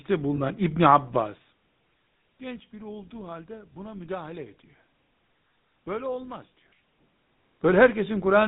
bulunan İbni Abbas genç biri olduğu halde buna müdahale ediyor. Böyle olmaz diyor. Böyle herkesin Kur'an-ı